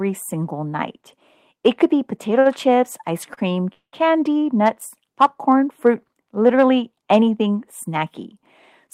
single night. It could be potato chips, ice cream, candy, nuts, popcorn, fruit, literally anything snacky.